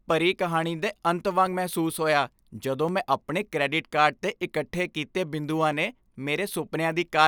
ਪਰੀ ਕਹਾਣੀ ਦੇ ਅੰਤ ਵਾਂਗ ਮਹਿਸੂਸ ਹੋਇਆ ਜਦੋਂ ਮੈਂ ਆਪਣੇ ਕ੍ਰੈਡਿਟ ਕਾਰਡ 'ਤੇ ਇਕੱਠੇ ਕੀਤੇ ਬਿੰਦੂਆਂ ਨੇ ਮੇਰੇ ਸੁਪਨਿਆਂ ਦੀ ਕਾਰ